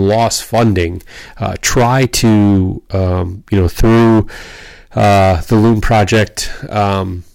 lost funding, uh, try to um, you know through uh, the Loon Project um,